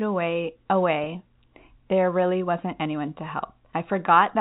away, away, there really wasn't anyone to help. I forgot